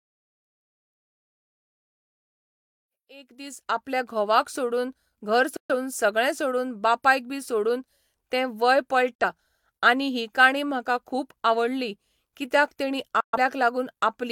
केन्ना केन्ना त्रास बी करता म्हूण ते एक दीस आपल्या घोवाक सोडून घर सोडून सगळें सोडून बापायक बी सोडून ते वय पळटा आनी ही काणी म्हाका खूब आवडली कित्याक तेंणी आपल्याक लागून आपली